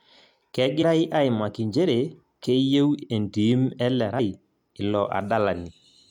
Kegirai aimaki njere keyieu entim Elerai ilo adalani